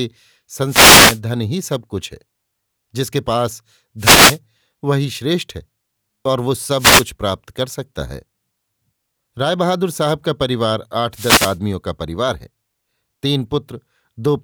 कि संसार में धन ही सब कुछ है जिसके पास धन है वही श्रेष्ठ है और वो सब कुछ प्राप्त कर सकता है राय बहादुर साहब का परिवार आठ दस आदमियों का परिवार है तीन पुत्र दो